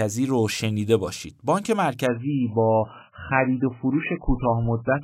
رو شنیده باشید بانک مرکزی با خرید و فروش کوتاه مدت